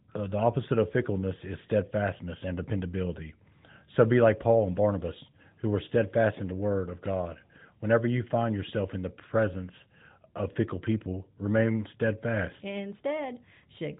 uh, the opposite of fickleness is steadfastness and dependability. So be like Paul and Barnabas, who were steadfast in the word of God. Whenever you find yourself in the presence of fickle people, remain steadfast. Instead, shake